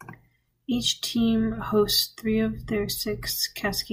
Each team hosts three of their six Cascadia